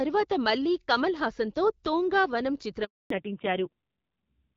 తర్వాత మళ్లీ కమల్ హాసన్తో తూంగా వనం చిత్రంలో నటించారు .